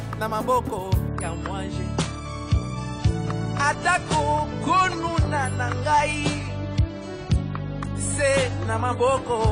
na maboko ya mwange atako konuna na ngai se na maboko